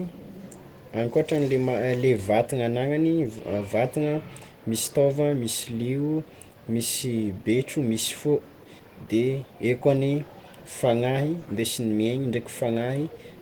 ankoatranle maha- vatana agnanany vatana misy taova misy lio, misy betro misy fo, de eo koa ny fagnahy ndesiny miainy ndraiky fa, nahy